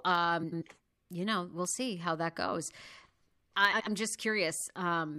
um, you know, we'll see how that goes. I, am just curious. Um,